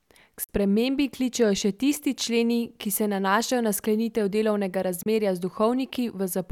K spremembi kličejo še tisti členi, ki se nanašajo na sklenitev delovnega razmerja z duhovniki v